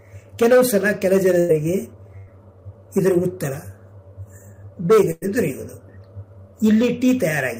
ಕೆಲವು ಸಲ ಕೆಲ ಜನರಿಗೆ ಇದರ ಉತ್ತರ ಬೇಗನೆ ದೊರೆಯುವುದು ಇಲ್ಲಿ ಟೀ ತಯಾರಾಗಿದೆ